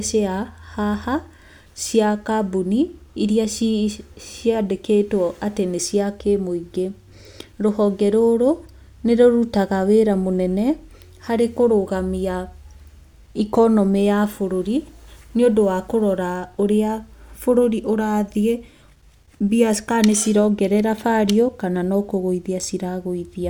share haha cia kambuni iria ciandĩkĩtwo atĩ nĩ cia kĩmũingĩ. Rũhonge rũrũ nĩ rũrutaga wĩra mũnene harĩ kũrũgamia economy ya bũrũri nĩ ũndũ wa kũrora ũrĩa bũrũri ũrathiĩ, mbia kana nĩcirongerera value kana no kũgũithia ciragũithia.